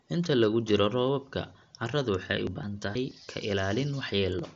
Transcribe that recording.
Inta lagu jiro roobabka, carradu waxay u baahan tahay ka ilaalin waxyeello.